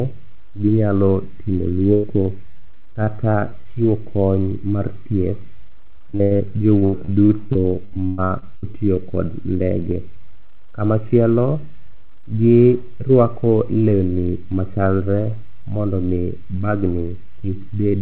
ginyalo chiwo luoko kata chiwo kony mar thieth ne jowuoth duto ma otiyo kod ndege. Kama chielo giruako lewni machalre mondo omi bagni kik bedi